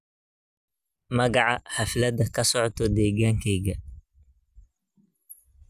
magaca xaflada ka socota deegaankayga